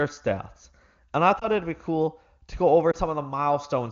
stats. And I thought it'd be cool to go over some of the milestones